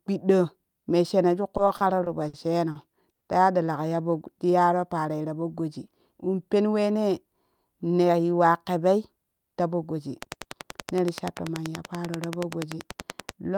kpiɗɗo me shenoju koko ro tipoo sheno ta ya ɗalak yapo ti yaro paroi ta po goji in pen wene nera yuwa ƙebei ta poo goji neri sha tomon ya paaro rapo goji